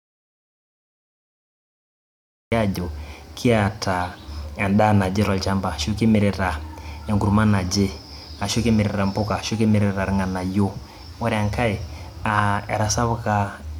ajo ikiata endaa naje tolchamba ashu kimirita enkurma naje ashu kumirita mpuka, kikirita irnganayio ore enkae etasapuk